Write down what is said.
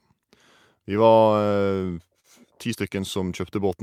Vi var ti stykker som kjøpte båten